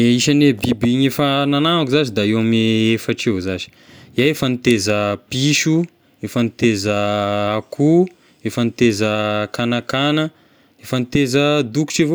isan'ny biby ny efa nagnanako zashy da eo ame efatra eo zashy, iahy efa niteza piso, efa niteza akoho, efa niteza kanakana, efa niteza dokotra avao